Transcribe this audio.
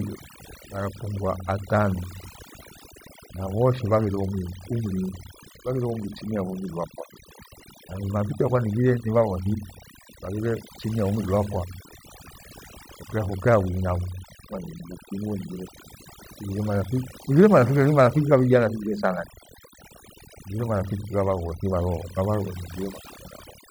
gharapungua atanu, nabhoshe bhafhire umri umri umri chini ya umri wakwa. Navaure bhaure umri chini ya umri wakwa fuke haghwihi nava bhanji thiunjkie nighire matatizo matatizo gha bhijana lakini mataatizo gha vijana thighire sananyi. Nighere matatizo gha- gha bhaghothi bharoo ghabhaghothi nighere makamu